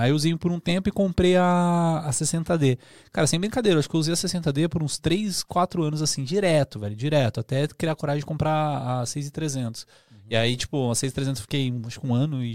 aí eu usei por um tempo e comprei a, a 60D. Cara, sem brincadeira, acho que eu usei a 60D por uns 3, 4 anos, assim, direto, velho, direto, até criar coragem de comprar a 6300. Uhum. E aí, tipo, a 6300 eu fiquei acho que um ano e